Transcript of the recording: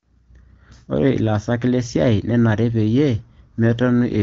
Ore ilaasak le siai nenare peyie metoni